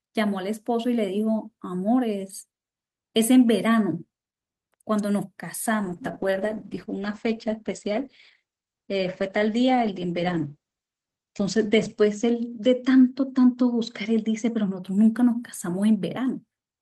llamó al esposo y le dijo, amores, es en verano. Cuando nos casamos, ¿te acuerdas? Dijo una fecha especial, eh, fue tal día, el día en verano. Entonces, después él, de tanto, tanto buscar, él dice, pero nosotros nunca nos casamos en verano.